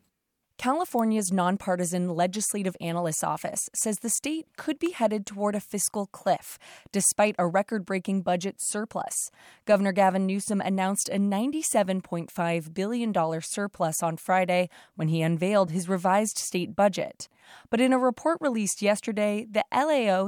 California's nonpartisan Legislative Analyst's Office says the state could be headed toward a fiscal cliff, despite a record breaking budget surplus. Governor Gavin Newsom announced a $97.5 billion surplus on Friday when he unveiled his revised state budget. But in a report released yesterday, the LAO